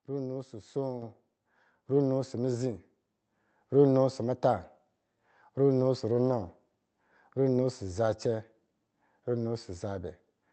runo ɔsɔ̄ asoo, runo ɔsɔ̄ mizi, runo ɔsɔ̄ muta, runo ɔsɔ̄ runɔ, runo ɔsɔ̄ zacɛ, runo ɔsɔ̄ zabɛ,